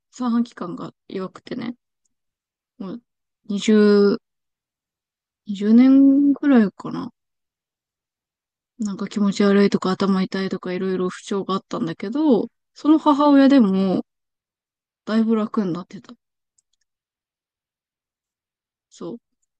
三半規管が弱くてね、もう、20、20年ぐらいかな。なんか気持ち悪いとか頭痛いとかいろいろ不調があったんだけど、その母親でも、だいぶ楽になってた。そう。